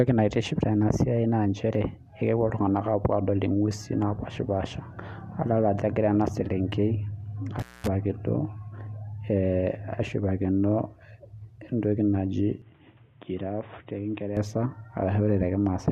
naitiship Tena siai naa njere kepuo iltung'ana apuo adol eng'usi napashipasha adol Ajo egira ena selenkei ashipakino entokinaji giraffe tee kingereza ashua ore tee kimasai